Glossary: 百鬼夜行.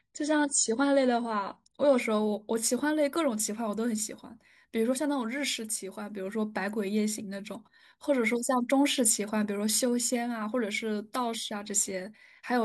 就像奇幻类的话，我有时候我我奇幻类各种奇幻我都很喜欢，比如说像那种日式奇幻，比如说《百鬼夜行》那种，或者说像中式奇幻，比如说修仙啊，或者是道士啊这些，还有